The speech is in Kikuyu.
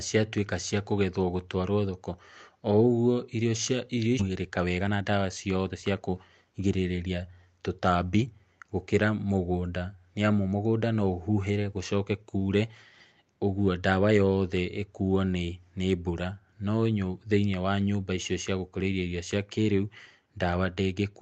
ciatuĩka cia kũgethwo gũtũarwo thoko. O ũguo irio icio kũhuhĩrĩka wega na ndawa ciothe cia kũgirĩrĩria tũtaambi gũkĩra mũgũnda. Nĩ amũ mũgũnda no ũhuhĩre gũcoke kure, ũguo ndawa yothe ĩkuo nĩ mbura. No thĩinĩ wa nyũmba icio cia gũkũrĩria irio cia kĩĩrĩu ndawa ndĩngĩkuo